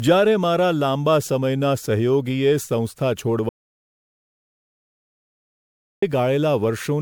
જ્યારે મારા લાંબા સમયના સહયોગીએ સંસ્થા છોડવાનું ગાળેલાં વર્ષોની